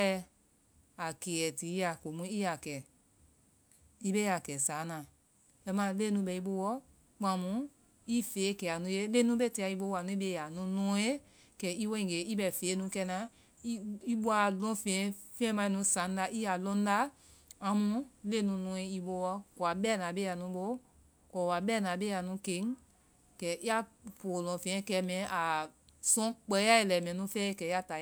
bɛɛ a kee ɛi ti i ya komu i yaa kɛ, i bee a kɛ saana, bɛma leŋɛ nu bɛ i boowɔ, kpaŋmu i feekɛ anu ye, leŋɛ nu bee tia i boowɔ ani beeya anu nɔee, kɛ i waegee i bɛ fee nu kɛna, i bɔa lɔŋɛ fɛmae nu saŋnda i yaa lɔŋnda, amu leŋ nɔe i boowɔ, kowa bɛna bee anu boo, kɔwa bɛna bee anu keŋ, kɛ ya poo lɔŋfeŋɛ kɛ mɛ aa suɔ kpɛɛ yaae lɛimɛ nu fɛɛe kɛ ya táa